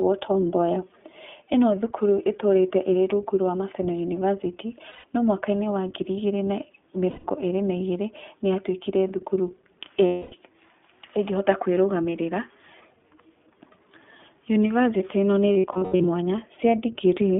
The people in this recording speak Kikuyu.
Tom Mboya. ĩno thukuru itũrĩte ĩrĩ rungu rwa Maseno university , no mwaka-inĩ wa ngiri igĩrĩ na mĩrongo ĩrĩ na igĩrĩ, nĩ yatuĩkire thukuru eeh ĩngĩhota kwĩrũgamĩrĩra. yunibacĩtĩ ĩno nĩ ĩrĩ kothi mwanya mwanya cia degree